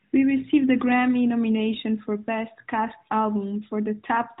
He received a Grammy nomination for best cast album for "The Tap